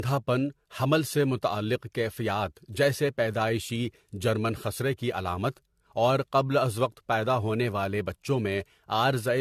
پن حمل سے متعلق کیفیات جیسے پیدائشی جرمن خسرہ کی علامت اور قبل از وقت پیدا ہونے والے بچوں میں عارضۂ